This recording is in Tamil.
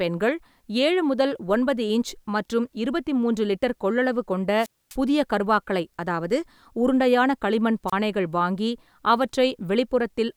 பெண்கள் ஏழு முதல் ஒன்பது இன்ச் மற்றும் இருபத்தி மூன்று லிட்டர் கொள்ளளவு கொண்ட புதிய கர்வாக்களை அதாவது உருண்டையான களிமண் பானைகள் வாங்கி அவற்றை வெளிப்புறத்தில்